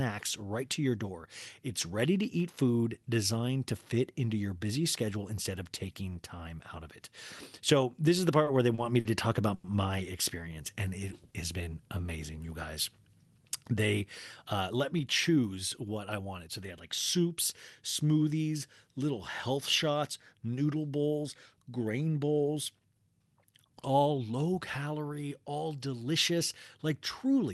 snacks right to your door. It's ready to eat food designed to fit into your busy schedule instead of taking time out of it. So, this is the part where they want me to talk about my experience, and it has been amazing, you guys they uh, let me choose what I wanted. So they had like soups, smoothies, little health shots, noodle bowls, grain bowls all low calorie, all delicious. Like, truly,